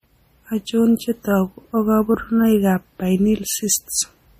Achon chetogu ak kaborunoik ab pineal cysts